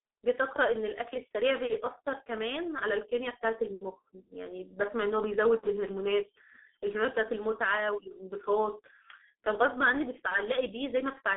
جيت اقرا ان الاكل السريع بيأثر كمان على الكيمياء بتاعه المخ يعني بسمع ان هو بيزود الهرمونات الهرمونات بتاعه المتعه والانبساط فغصب عني بتتعلقي بيه زي ما بتتعلقي